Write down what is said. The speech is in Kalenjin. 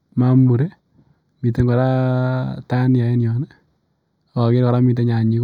mamuri miten kora tania en yon ih ak okere miten kora nyanyik